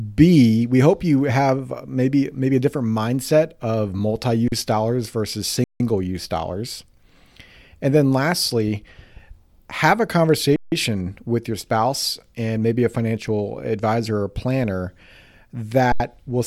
B, we hope you have maybe maybe a different mindset of multi-use dollars versus single-use dollars. And then lastly, have a conversation with your spouse and maybe a financial advisor or planner that will